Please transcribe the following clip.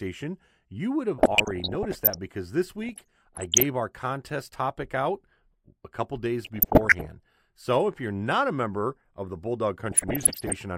Station, you would have already noticed that because this week I gave our contest topic out a couple days beforehand. So if you're not a member of the Bulldog Country Music Station on